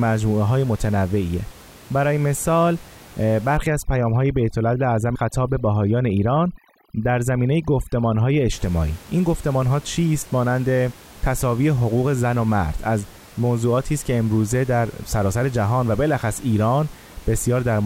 مجموعه های متنوعیه. برای مثال برخی از پیام های بیتولد اعظم خطاب بهایان ایران در زمینه های اجتماعی این ها چیست مانند تصاوی حقوق زن و مرد از موضوعاتی است که امروزه در سراسر جهان و بالاخص ایران بسیار در